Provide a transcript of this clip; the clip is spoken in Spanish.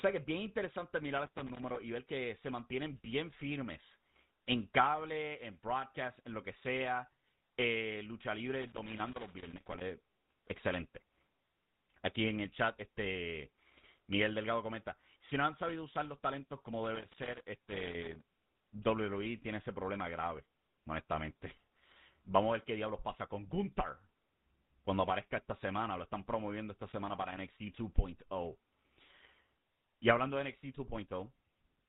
sea que es bien interesante mirar estos números y ver que se mantienen bien firmes en cable, en broadcast, en lo que sea. Eh, lucha libre dominando los viernes, cual es excelente. Aquí en el chat, este Miguel Delgado comenta: si no han sabido usar los talentos como debe ser, este WWE tiene ese problema grave, honestamente. Vamos a ver qué diablos pasa con Gunther. Cuando aparezca esta semana, lo están promoviendo esta semana para NXT 2.0. Y hablando de NXT 2.0,